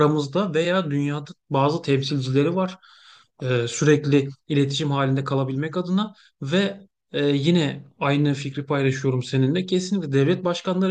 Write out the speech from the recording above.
aramızda veya dünyada bazı temsilcileri var. Ee, sürekli iletişim halinde kalabilmek adına ve e, yine aynı fikri paylaşıyorum seninle. Kesinlikle devlet başkanları